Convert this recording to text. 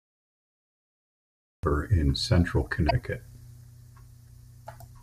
River in central Connecticut.